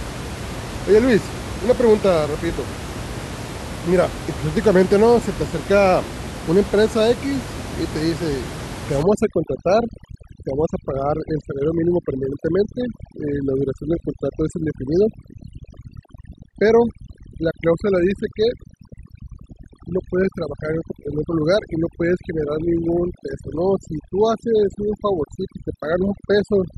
Oye Luis, una pregunta, repito. Mira, hipotéticamente no, se te acerca una empresa X y te dice, te vamos a contratar, te vamos a pagar el salario mínimo permanentemente, eh, la duración del contrato es indefinido, pero la cláusula dice que no puedes trabajar en otro, en otro lugar y no puedes generar ningún peso, ¿no? Si tú haces un favorcito y te pagan un peso